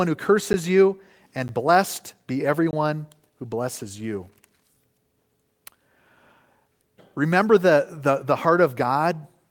who curses you, and blessed be everyone who blesses you. Remember the, the, the heart of God